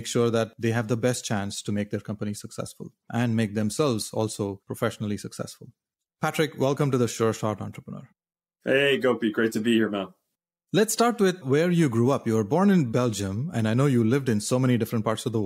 sure that they have the best chance to make their company successful and make themselves also professionally successful? Patrick, welcome to the Sure Shot Entrepreneur. Hey, Gopi. Great to be here, man. Let's start with where you grew up. You were born in Belgium, and I know you lived in so many different parts of the